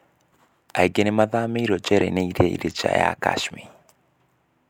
Aing? n? matham? ririo njera-in? iria ir? nja ya Kashmir.